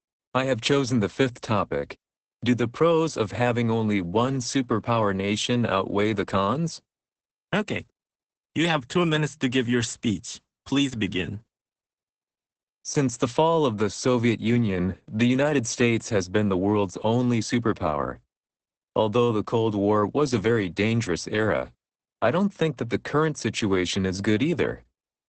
I have chosen the fifth topic. Do the pros of having only one superpower nation outweigh the cons? Okay. You have two minutes to give your speech. Please begin. Since the fall of the Soviet Union, the United States has been the world's only superpower. Although the Cold War was a very dangerous era, I don't think that the current situation is good either.